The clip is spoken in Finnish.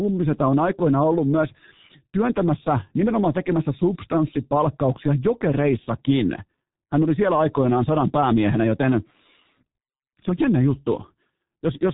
kummisetä on aikoina ollut myös työntämässä, nimenomaan tekemässä substanssipalkkauksia jokereissakin. Hän oli siellä aikoinaan sadan päämiehenä, joten se on jännä juttu. Jos,